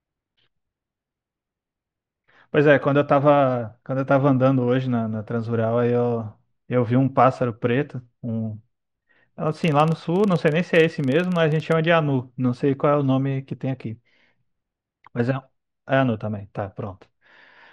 Pois é, quando eu tava, quando eu tava andando hoje na, na Transrural, aí eu, eu vi um pássaro preto, um, assim, lá no sul, não sei nem se é esse mesmo, mas a gente chama de anu, não sei qual é o nome que tem aqui. Mas é, é anu também, tá, pronto.